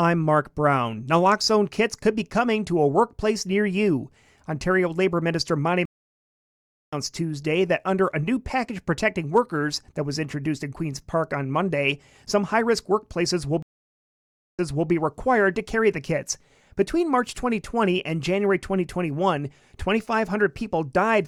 I'm Mark Brown. Naloxone kits could be coming to a workplace near you. Ontario Labour Minister Monte announced Tuesday that under a new package protecting workers that was introduced in Queen's Park on Monday, some high risk workplaces will be required to carry the kits. Between March 2020 and January 2021, 2,500 people died